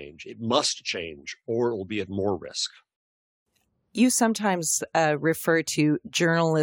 change. It must change, or it will be at more risk. You sometimes uh, refer to journalism